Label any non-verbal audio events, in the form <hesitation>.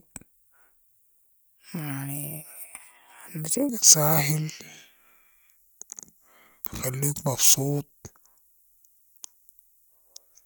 يعني <hesitation> الموسيقى ساهل، بخليك مبسوط،